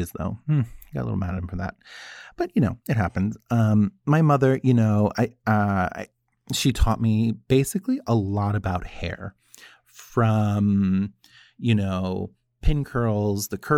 though. Hmm. got a little mad at him for that, but you know, it happens. Um, my mother, you know, I, uh, I she taught me basically a lot about hair from you know, pin curls, the